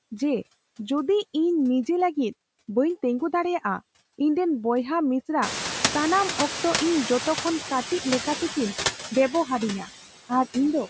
ᱡᱮ ᱡᱩᱫᱤ ᱤᱧ ᱱᱤᱡᱟᱹ ᱞᱟᱹᱜᱤᱫ ᱵᱟᱹᱧ ᱛᱮᱸᱜᱚ ᱫᱟᱲᱮᱭᱟᱜᱼᱟ, ᱤᱧᱨᱮᱱ ᱵᱚᱭᱦᱟᱼᱢᱤᱥᱨᱟ ᱥᱟᱱᱟᱢ ᱚᱠᱛᱚ ᱤᱧ ᱡᱚᱛᱚᱠᱷᱚᱱ ᱠᱟᱹᱴᱤᱡ ᱞᱮᱠᱟᱛᱮᱠᱤᱱ ᱵᱮᱵᱚᱦᱟᱨᱤᱧᱟ ᱟᱨ ᱤᱧ ᱫᱚ